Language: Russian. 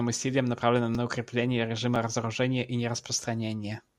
усилиям, направленным на укрепление режима разоружения и нераспространения.